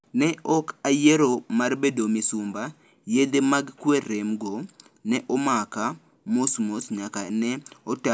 Ne ok ayiero mar bedo misumba yedhe mag kwe rem go - ⁠ne omaka mosmos nyaka ne otama